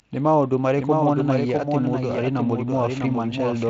Nĩ maũndũ marĩkũ monanagia atĩ mũndũ arĩ na mũrimũ wa